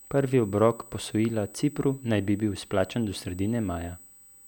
Prvi obrok posojila Cipru naj bi bil izplačan do sredine maja.